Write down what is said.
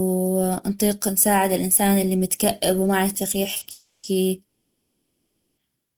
و نطيق نساعد الأنسان الي متكئب و ما عيطيق يحكي